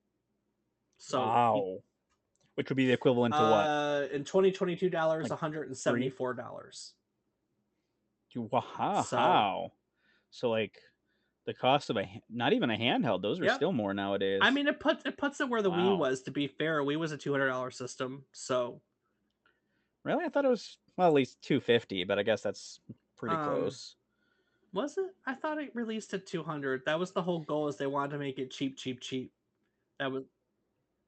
So wow. Which would be the equivalent to uh, what? In 2022 dollars, like $174. Wow. So, so like the cost of a not even a handheld those are yep. still more nowadays i mean it puts it puts it where the wow. wii was to be fair wii was a $200 system so really i thought it was well at least 250 but i guess that's pretty um, close was it i thought it released at 200 that was the whole goal is they wanted to make it cheap cheap cheap that was